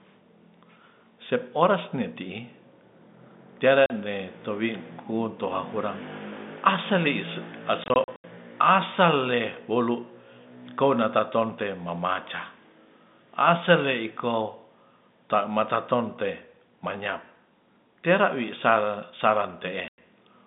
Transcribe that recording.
se'oras ne'ti'i nuwingku towahurang aseliisu aso asal le wolu'ikounatatonte mamaca asal le ikou matatonte manyap tera'wi sang te'e